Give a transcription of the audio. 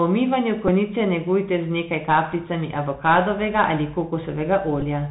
umivanju konice negujte z nekaj kapljicami avokadovega ali kokosovega olja.